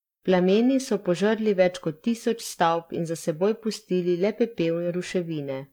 Plameni so požrli več kot tisoč stavb in za seboj pustili le pepel in ruševine.